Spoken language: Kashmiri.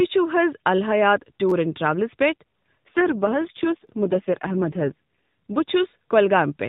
چِھو حظ الحیات ٹور اینڈ ٹرٮ۪ولٕز پٮ۪ٹھ۔ سر بہٕ حظ چھُس مُدّثر احمد حظ۔ بہٕ چھُس کۄلگامہِ